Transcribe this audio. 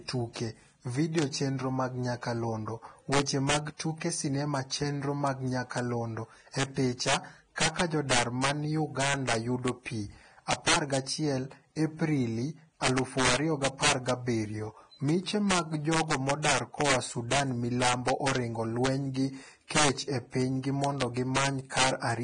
tuke. Video chenro mag nyakalondo. Weche mag tuke sinema chenro mag nyakalondo: E Picha: Kaka jodar mani Uganda yudo pii, 11 Aprili 2017 . Miche gana mag jodar koa Sudan milambo oringo lweny gi kech e pinygi mondo gi many kar